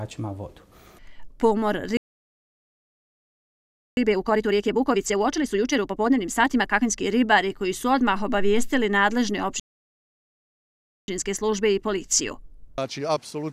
vodu. Pomor ribe u koritu rijeke Bukovice uočili su jučer u popodnevnim satima kakanski ribari koji su odmah obavijestili nadležne općinske službe i policiju. Znači, apsolutni,